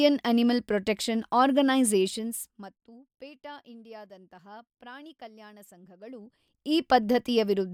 animal protection organisations ಮತ್ತು PETA ಇಂಡಿಯಾದಂತಹ ಪ್ರಾಣಿ ಕಲ್ಯಾಣ ಸಂಘಗಳು ಈ ಪದ್ಧತಿಯ ವಿರುದ್ಧ